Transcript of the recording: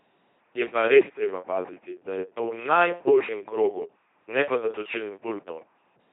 Je pa res treba paziti, da je to v najožjem krogu, ne pa za točilnim pultom.